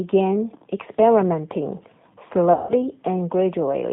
began experimenting, slowly and gradually.